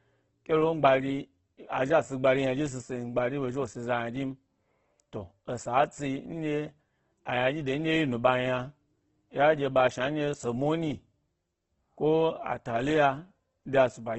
kelon gbari azhi a si gbari ynaɗyi sisi n gbnri ɓe zhi wo si za yna ɗyem, to, esa a tsi nɗye a ynaɗyi de nɗye yi nu ɓam yna. Yaɗye ɓa shna nɗye semo nyi ko a taliya, de a supa